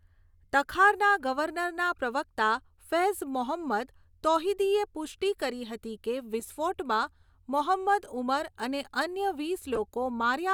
તખારના ગવર્નરના પ્રવક્તા ફૈઝ મોહમ્મદ તૌહિદીએ પુષ્ટિ કરી હતી કે વિસ્ફોટમાં મોહમ્મદ ઉમર અને અન્ય વીસ લોકો માર્યા